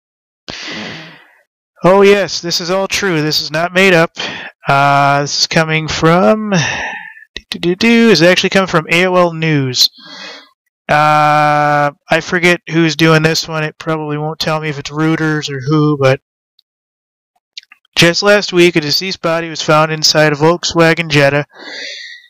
Oh, yes, this is all true. This is not made up. Uh, this is coming from do, do, do, is actually coming from AOL News. Uh, I forget who's doing this one. It probably won't tell me if it's Reuters or who, but just last week, a deceased body was found inside a Volkswagen Jetta.